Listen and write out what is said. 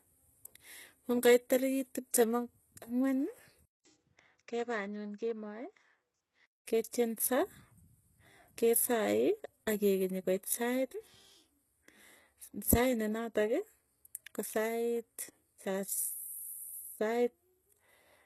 ko ngoit tarikit tiptem ak angwani, kepaa anyun kemoi ketienso, kesaei akekenyi koit saiti sait ne natoki kosait, saa sait